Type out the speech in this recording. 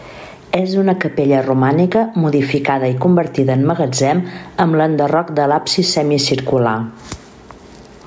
És una capella romànica modificada i convertida en magatzem amb l'enderroc de l'absis semicircular.